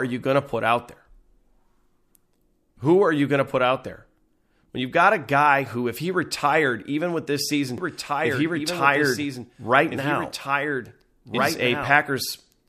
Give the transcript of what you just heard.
you going to put out there? Who are you going to put out there? When you've got a guy who, if he retired, even with this season, if he retired right now is a Packers